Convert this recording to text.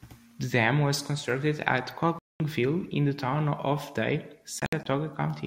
The dam was constructed at Conklingville in the Town of Day, Saratoga County.